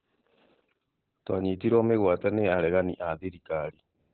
Twanyitirwo mĩgwate nĩ aregani a thirikari